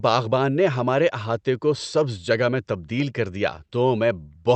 باغبان نے ہمارے احاطے کو سبز جگہ میں تبدیل کر دیا تو میں